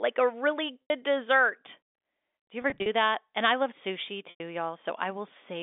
like a really good dessert. Do you ever do that? And I love sushi too, y'all. So I will savor